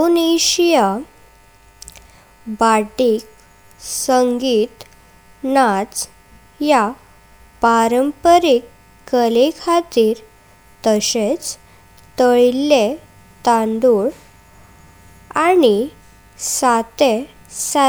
Indonesia बारिक संगीत नाच ह्या पारंपरिक कले खातीर तसेच तळ्लिले तांदूळ आनी साते